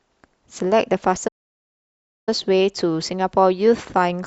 Select The fastest Way to Singapore Youth Flying